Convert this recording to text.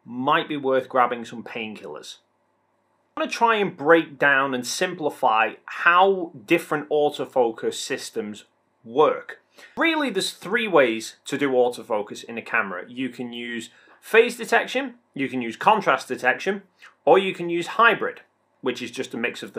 might be worth grabbing some painkillers. I'm going to try and break down and simplify how different autofocus systems work. Really, there's three ways to do autofocus in a camera. You can use phase detection, you can use contrast detection, or you can use hybrid, which is just a mix of the